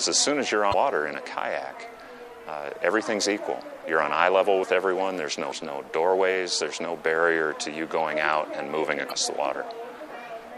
as soon as you're on water in a kayak, uh, everything's equal. You're on eye level with everyone. There's no there's no doorways, there's no barrier to you going out and moving across the water.